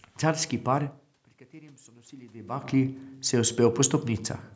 Carski par, pred katerim so nosili dve bakli, se je vzpel po stopnicah.